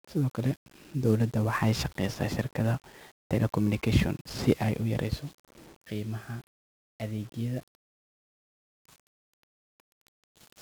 Sidoo kale, dowladda waxay la shaqeysaa shirkadaha telecommunications si loo yareeyo qiimaha adeegyada